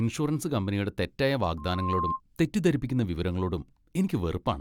Insurance കമ്പനിയുടെ തെറ്റായ വാഗ്ദാനങ്ങളോടും തെറ്റിദ്ധരിപ്പിക്കുന്ന വിവരങ്ങളോടും എനിക്ക് വെറുപ്പാണ്.